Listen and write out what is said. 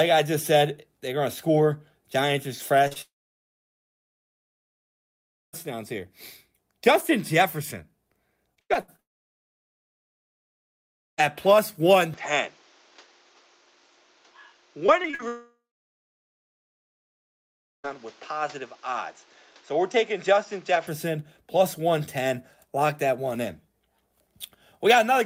Like I just said, they're going to score. Giants is fresh. touchdowns here. Justin Jefferson. You got at plus 110. When are you touchdown with positive odds? So we're taking Justin Jefferson plus 110. Lock that one in. We got another